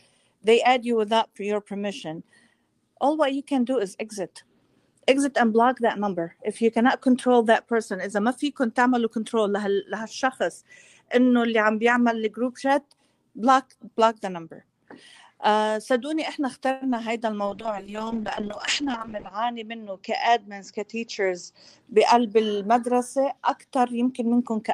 they add you without your permission. All what you can do is exit. exit and block that number if you cannot control that person اذا ما فيكم تعملوا كنترول لهال لهالشخص انه اللي عم بيعمل الجروب شات block the number uh, صدقوني احنا اخترنا هيدا الموضوع اليوم لانه احنا عم نعاني منه كادمنز كتيتشرز بقلب المدرسه اكثر يمكن منكم